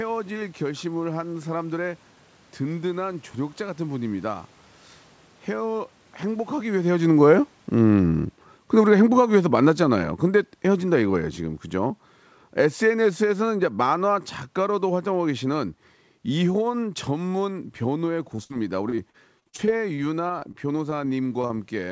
헤어질 결심을 한 사람들의 든든한 조력자 같은 분입니다. 헤어, 행복하기 위해서 헤어지는 거예요? 음. 근데 우리가 행복하기 위해서 만났잖아요. 근데 헤어진다 이거예요, 지금. 그죠? SNS에서는 이제 만화 작가로도 활동하고 계시는 이혼 전문 변호의 고수입니다. 우리 최유나 변호사님과 함께